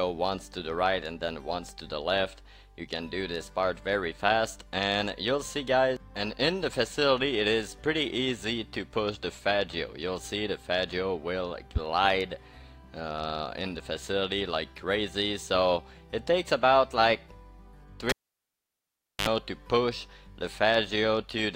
once to the right and then once to the left. You can do this part very fast and you'll see guys, and in the facility it is pretty easy to push the Faggio. You'll see the Faggio will glide uh, in the facility like crazy so it takes about like three know to push the Faggio to